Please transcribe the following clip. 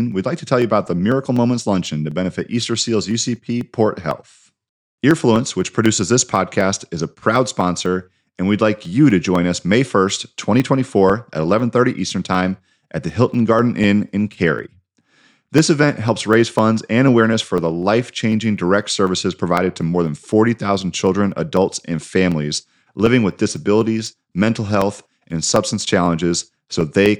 we'd like to tell you about the Miracle Moments Luncheon to benefit Easter Seals UCP Port Health. Earfluence, which produces this podcast, is a proud sponsor, and we'd like you to join us May 1st, 2024 at 11:30 Eastern Time at the Hilton Garden Inn in Cary. This event helps raise funds and awareness for the life-changing direct services provided to more than 40,000 children, adults, and families living with disabilities, mental health, and substance challenges so they